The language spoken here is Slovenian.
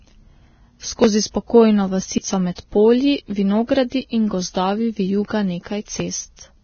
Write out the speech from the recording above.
Skozi spokojno vasico med polji, vinogradi in gozdovi vijuga nekaj cest.